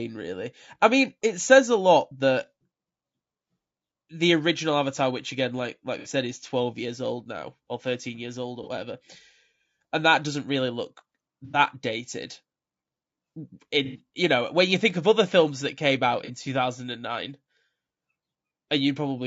really. I mean, it says a lot that the original Avatar, which again, like like said, is twelve years old now or thirteen years old or whatever, and that doesn't really look that dated in you know when you think of other films that came out in 2009 and you'd probably